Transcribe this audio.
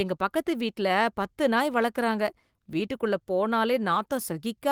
எங்க பக்கத்து வீட்ல பத்து நாய் வளக்கிறாங்க, வீட்டுக்குள்ள போனாலே நாத்தம் சகிக்காது.